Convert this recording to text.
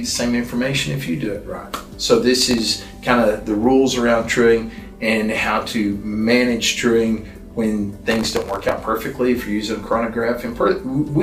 the same information if you do it right. So this is kind of the rules around truing and how to manage truing when things don't work out perfectly, if you're using a chronograph, and we